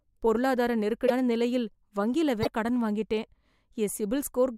பொருளாதார நெருக்கடியான நிலையில் வங்கில கடன் வாங்கிட்டேன். என் சிபில் ஸ்கோர்